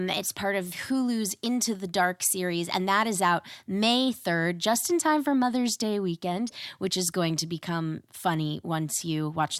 it's part of Hulu's Into the Dark series, and that is out May 3rd, just in time for Mother's Day weekend, which is going to become funny once you watch